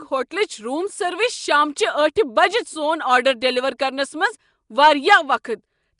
ہوٹلٕچ room service شام چہ ٲٹھہ بج سون آرڈر ڈیلیور کرنس منٛز واریاہ وقت